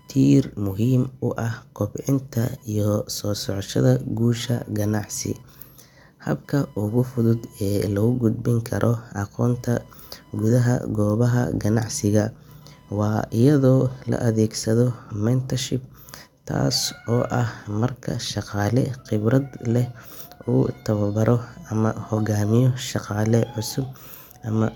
tiir muhiim u ah kobcinta iyo sii socoshada guusha ganacsi. Habka ugu fudud ee lagu gudbin karo aqoonta gudaha goobaha ganacsiga waa iyadoo la adeegsado mentorship, taas oo ah marka shaqaale khibrad leh uu tababaro ama hoggaamiyo shaqaale cusub ama